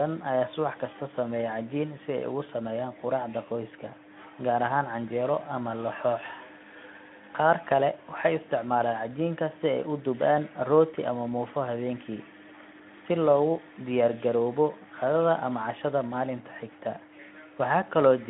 ayaa subax kasta sameeya cajiin si ay ugu sameeyaan quraacda qoyska, gaar ahaan canjeero ama laxoox. Qaar kale waxay isticmaalaan cajiinka si ay u dubaan rooti ama muufo habeenkii, si loogu diyaargaroobo qadada ama cashada maalinta xigta. Waxaa kaloo